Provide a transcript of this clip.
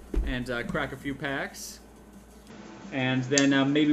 and uh, crack a few packs. And then uh, maybe